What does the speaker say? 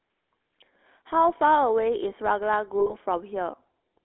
how far away is Raglan Grove from here